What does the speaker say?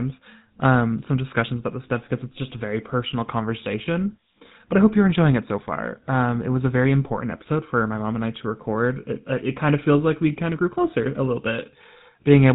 Um, some discussions about this stuff because it's just a very personal conversation. But I hope you're enjoying it so far. Um, it was a very important episode for my mom and I to record. It, it kind of feels like we kind of grew closer a little bit, being able